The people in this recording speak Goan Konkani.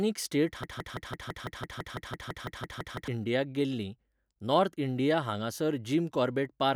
आनीक स्टेट इंडियाक गेल्लीं, नॉर्थ इंडिया हांगासर जीम कॉर्बेट पार्क